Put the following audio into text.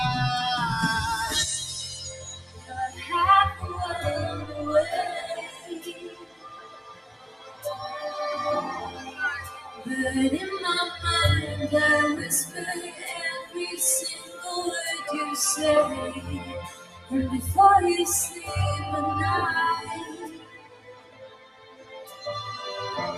Every single word you say, and before you sleep.